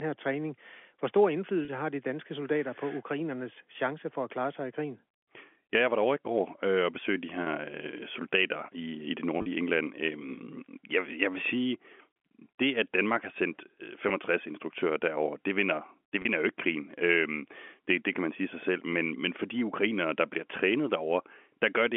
her træning. Hvor stor indflydelse har de danske soldater på ukrainernes chance for at klare sig i krigen? Ja, jeg var derovre i går øh, og besøgte de her øh, soldater i, i det nordlige England. Øhm, jeg, jeg vil sige, det at Danmark har sendt 65 øh, instruktører derover, det vinder det vinder jo ikke krigen. Øhm, det, det kan man sige sig selv. Men, men for de ukrainere, der bliver trænet derover, der gør